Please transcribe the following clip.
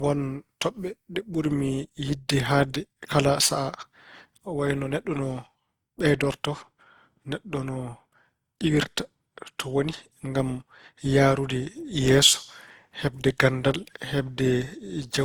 won toɓɓe ɗe ɓurmi yiɗde haalde kala sahaa wayino neɗɗo no ɓeydortoo, neɗɗo no iwirta to woni ngam yahrude yeeso, heɓde ganndal, heɓde